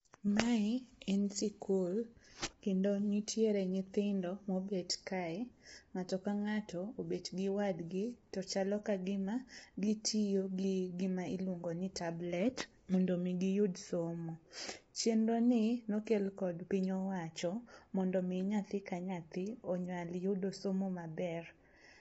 Mae en sikul kendo nitiere nyithindo mobet kae. Ng'ato ka ng'ato obet gi wadgi to chalo ka gima gitiyo gi gima iluongo ni tablet mondo giyud somo. Chienroni nokel kod piny owacho, mondo mi nyathi ka nyathi onyal yudo somo maber